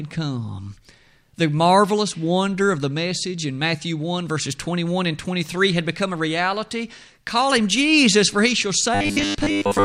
had come. The marvelous wonder of the message in Matthew 1, verses 21 and 23 had become a reality. Call him Jesus, for he shall save his people from